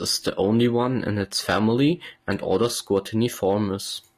is the only one in its family and order Squatiniformes.